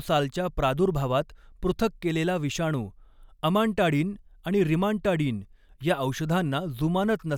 सालच्या प्रादुर्भावात पृथक केलेला विषाणू, अमांटाडिन आणि रिमांटाडिन या औषधांंना जुमानत